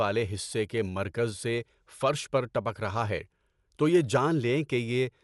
والے حصے کے مرکز سے فرش پر ٹپک رہا ہے تو یہ جان لیں کہ یہ